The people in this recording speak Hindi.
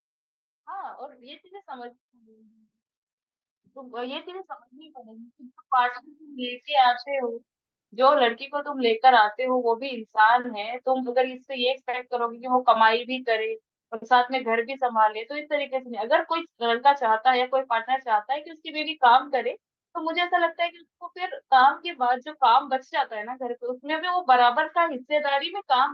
हाँ और ये चीजें समझ तो ये चीजें समझनी पड़ेगी कि जो पार्टनर तुम लेके आते हो जो लड़की को तुम लेकर आते हो वो भी इंसान है तुम अगर इससे ये एक्सपेक्ट करोगे कि वो कमाई भी करे और साथ में घर भी संभाले तो इस तरीके से नहीं अगर कोई लड़का चाहता है या कोई पार्टनर चाहता है कि उसकी बीवी काम करे तो मुझे ऐसा लगता है कि उसको फिर काम के बाद जो काम बच जाता है ना घर पे उसमें भी वो बराबर का हिस्सेदारी में काम